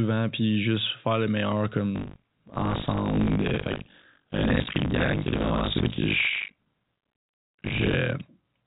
souvent puis juste faire le meilleur comme ensemble. Euh, un esprit de gang, c'est vraiment ça que je,